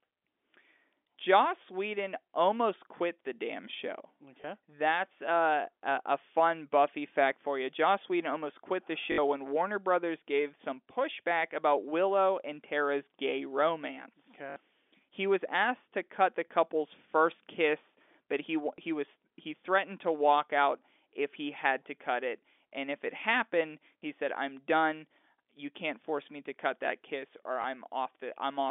Joss Whedon almost quit the damn show. Okay. That's uh, a, a fun Buffy fact for you. Joss Whedon almost quit the show when Warner Brothers gave some pushback about Willow and Tara's gay romance. Okay. He was asked to cut the couple's first kiss, but he he was he threatened to walk out if he had to cut it. And if it happened, he said, "I'm done you can't force me to cut that kiss or I'm off the I'm off